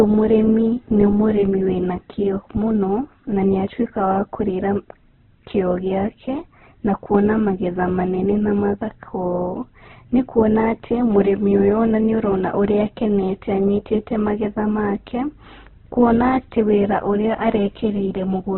mũrĩmi nĩ mũrĩmi wĩna kĩo mũno, na nĩatwĩka wa kũrĩra kĩo gĩake, na kuona magetha manene na mathaka ũũ, nĩ kuona atĩ mũrĩmi ũyũ na nĩũrona ũrĩa akenete anyitĩte magetha make, kuona atĩ wĩra ũrĩa arekĩrĩire